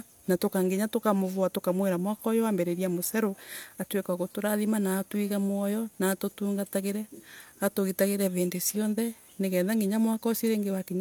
na nginya atuike wa guturathima natwige moyo na atutungatagire. atugitagire vindi cionthe nigetha mwaka ucio wingi kinya